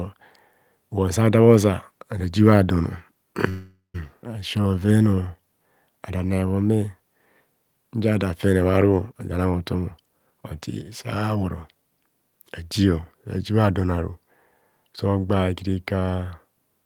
bhuwon sa da bho zab ada jibha don si bhoveno adana hebhome nzia ada fene bhoary ajia ara nang hotomo mma tii sabhoro ajio aji bhadon ara gogba ikirika